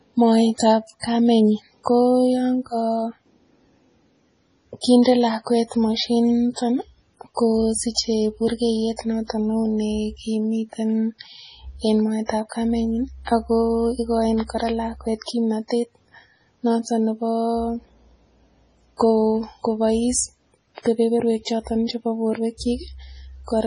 moet ap kamet ko yon kakinde lakwet mashinit noton ko sichei burkeiyet noton neu nekimiten en moet ap kametnyi ako ikoini kora lakwet kimnotet noton nebo kobois kepeperwek choton chebo borwek cho kora